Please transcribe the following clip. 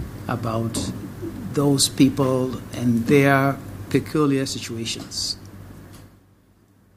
about those people and their peculiar situations.